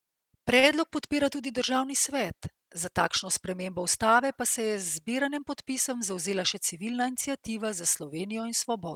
Predlog podpira tudi državni svet, za takšno spremembo ustave pa se je z zbiranjem podpisov zavzela še civilna iniciativa Za Slovenijo in svobodo.